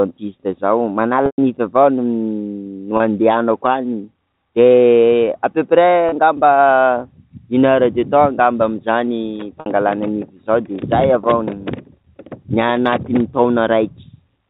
dentiste zao, manala nify avao no- no andehanako any de à peu prés ngamba une heure de temps ngamba mijany fangalana nify zao de zay avao ny anatin'ny taona raiky.